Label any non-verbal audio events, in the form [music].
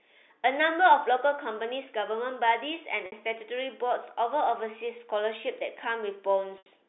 a number of local companies government bodies and [unintelligible] statutory boards offer overseas scholarship that come with bonds